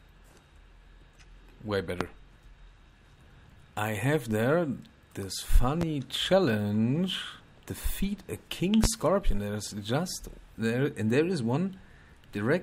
way better. I have there this funny challenge. Defeat a king scorpion. There's just there and there is one directly